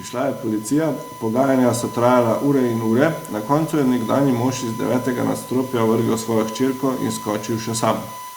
Prišla je policija, pogajanja so trajala ure in ure, na koncu je nekdanji mož iz devetega nadstropja vrgel svojo hčerko in skočil še sam.